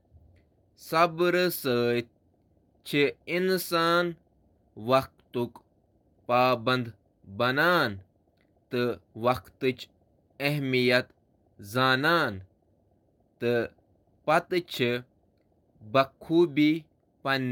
زِ چیلنجَن یا سست ترقی ہُنٛد مُقابلہٕ کرنہٕ پتہٕ تہِ۔ صبر ہیٚکہِ تۄہہِ بہتر فٲصلہٕ کرنس منٛز تہِ مدد کٔرِتھ، ہمدردی پٲدٕ کرنس تہٕ زیادٕ لچکدار بننَس منٛز تہِ مدد